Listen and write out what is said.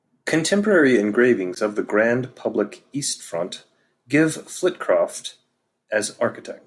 Contemporary engravings of the grand public East Front give Flitcroft as architect.